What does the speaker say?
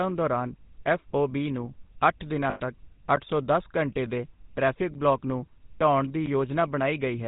ਦੌਰਾਨ F O B ਨੂੰ ਅੱਠ ਦਿਨਾਂ ਤੱਕ ਅੱਠ ਸੌ ਦਸ ਘੰਟੇ ਦੇ ਟਰੈਫਿਕ ਬਲਾਕ ਨੂੰ ਢਹਾਉਣ ਦੀ ਯੋਜਨਾ ਬਣਾਈ ਗਈ